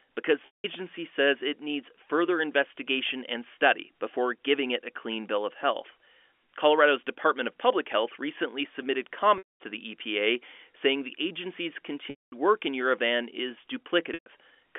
Because agency says it needs further investigation and study before giving it a clean bill of health. Colorado's Department of Public Health recently submitted comments to the EPA saying the agency's continued work in Uravan is duplicative,